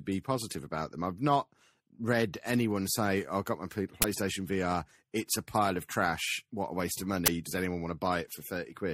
be positive about them. I've not read anyone say, oh, "I got my PlayStation VR. It's a pile of trash. What a waste of money. Does anyone want to buy it for thirty quid?"